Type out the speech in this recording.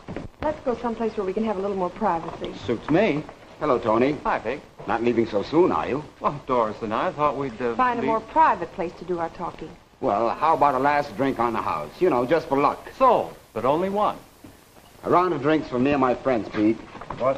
Let's go someplace where we can have a little more privacy. Suits me. Hello, Tony. Hi, Vic. Not leaving so soon, are you? Well, Doris and I thought we'd... Uh, Find a more private place to do our talking. Well, how about a last drink on the house? You know, just for luck. So, but only one. A round of drinks for me and my friends, Pete. What?